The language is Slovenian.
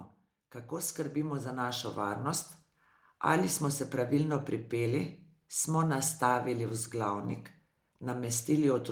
kako skrbimo za našo varnost, ali smo se pravilno pripeli, smo nastavili vzglavnik, namestili